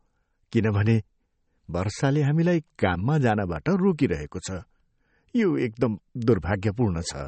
किनभने वर्षाले हामीलाई काममा जानबाट रोकिरहेको छ, यो एकदम दुर्भाग्यपूर्ण छ।